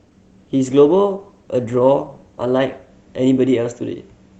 he's a global a draw unlike anybody else today